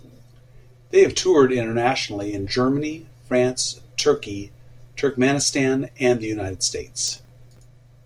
They have toured internationally in Germany, France, Turkey, Turkmenistan, and the United States.